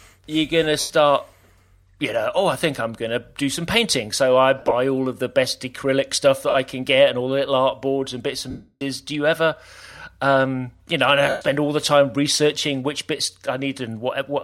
you're gonna start you know, oh, I think I'm going to do some painting. So I buy all of the best acrylic stuff that I can get and all the little art boards and bits and pieces. Do you ever um, you know, and I spend all the time researching which bits I need and what what